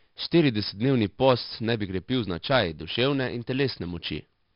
Štiridesetdnevni post naj bi krepil značaj, duševne in telesne moči.